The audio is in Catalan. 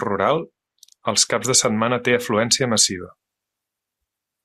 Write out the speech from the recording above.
rural, els caps de setmana té afluència massiva.